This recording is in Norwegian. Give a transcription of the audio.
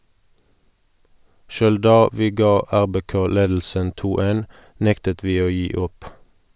- Sjøl da vi ga RBK ledelsen 2-1, nektet vi å gi opp.